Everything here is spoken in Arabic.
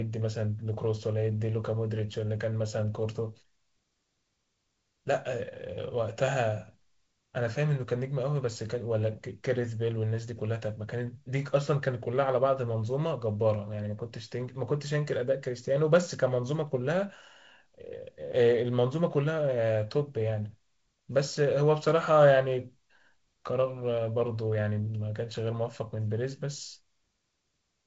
هيدي مثلا لكروس ولا هيدي لوكا مودريتش ولا كان مثلا كورتوا لا آه، وقتها انا فاهم انه كان نجم قوي بس كان ولا ك- كاريث بيل والناس دي كلها طب ما كانت دي اصلا كانت كلها على بعض منظومه جباره يعني ما كنتش تنك... ما كنتش انكر اداء كريستيانو بس كمنظومه كلها آه، آه، المنظومه كلها آه، توب يعني بس آه، هو بصراحه يعني قرار آه، برضه يعني ما كانش غير موفق من بيريز بس